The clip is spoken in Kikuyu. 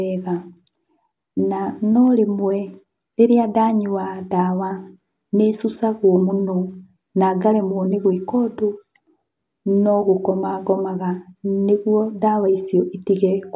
wega. Noa no rĩmwe rĩrĩa ndanyua ndawa, nĩcucagwo mũno, na ngaremwo nĩ gwĩka ũndũ no gũkoma ngomaga, nĩguo ndawa icio itige